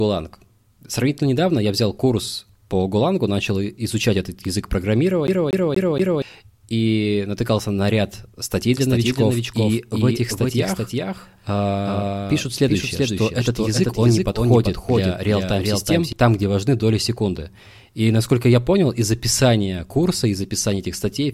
Голанг. Сравнительно недавно я взял курс по Гулангу, начал изучать этот язык программирования и натыкался на ряд статей для новичков. И в этих статьях э, пишут следующее, что этот язык, он не подходит для реал-тайм систем, там, где важны доли секунды. И, насколько я понял, из описания курса, из описания этих статей